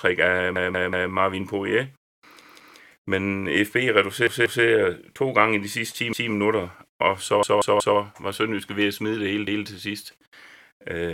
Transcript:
af Marvin Poirier. Men e FB reducerer to gange i de sidste 10 minutter, og så var Sønderjyske ved at smide det hele til sidst. Øhm,